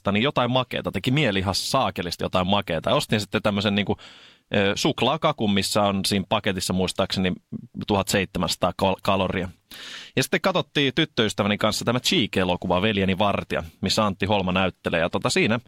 niin jotain makeeta, teki mielihas saakelisti jotain makeeta. Ostin sitten tämmöisen niin kuin, ö, suklaakakun, missä on siinä paketissa muistaakseni 1700 kal- kaloria. Ja sitten katsottiin tyttöystäväni kanssa tämä Cheek-elokuva Veljeni vartija, missä Antti Holma näyttelee. Ja tota, siinä